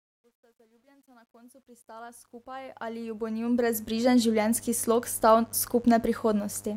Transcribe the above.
Bosta zaljubljenca na koncu pristala skupaj ali ju bo njun brezbrižen življenjski slog stal skupne prihodnosti?